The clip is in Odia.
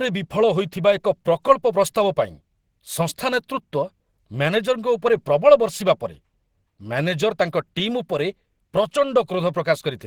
ବିଫଳ ହୋଇଥିବା ଏକ ପ୍ରକଳ୍ପ ପ୍ରସ୍ତାବ ପାଇଁ ସଂସ୍ଥା ନେତୃତ୍ୱ ମ୍ୟାନେଜରଙ୍କ ଉପରେ ପ୍ରବଳ ବର୍ଷିବା ପରେ ମ୍ୟାନେଜର ତାଙ୍କ ଟିମ୍ ଉପରେ ପ୍ରଚଣ୍ଡ କ୍ରୋଧ ପ୍ରକାଶ କରିଥିଲେ।